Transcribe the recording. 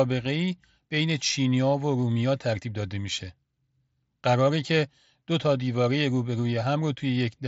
ای بین چینیا و رومیا ترتیب داده میشه قراره که دو تا دیواره روبروی هم رو توی یک